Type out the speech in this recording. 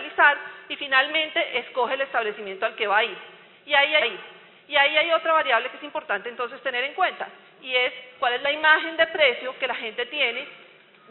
realizar y finalmente escoge el establecimiento al que va a ir. Y ahí hay otra variable que es importante entonces tener en cuenta y es cuál es la imagen de precio que la gente tiene